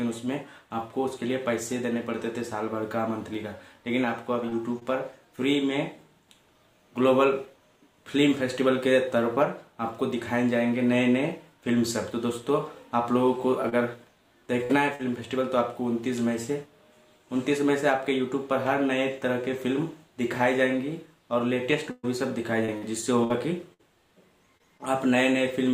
उसमें आपको उसके लिए पैसे देने पड़ते थे साल भर का मंथली का लेकिन आपको अब यूट्यूब पर फ्री में ग्लोबल फिल्म फेस्टिवल के तौर पर आपको दिखाए जाएंगे नए नए फिल्म सब तो दोस्तों आप लोगों को अगर देखना है फिल्म फेस्टिवल तो आपको उनतीस मई से उनतीस मई से आपके यूट्यूब पर हर नए तरह के फिल्म दिखाई जाएंगी और लेटेस्ट मूवी सब दिखाई जाएंगी जिससे होगा कि आप नए नए फिल्म